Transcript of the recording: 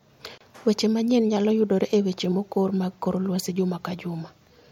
Weche manyien nyalo yudore e weche mokor mag kor lwasi juma ka juma